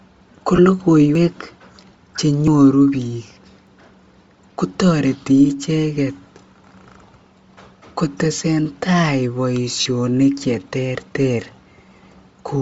kolokoiwek chenyoru biik kotoreti icheket kotesentai boishonik cheterter